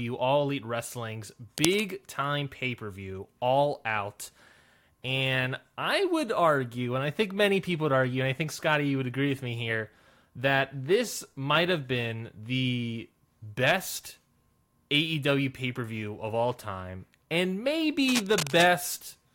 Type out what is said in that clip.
All Elite Wrestling's big time pay per view, All Out, and I would argue, and I think many people would argue, and I think Scotty, you would agree with me here, that this might have been the best AEW pay per view of all time, and maybe the best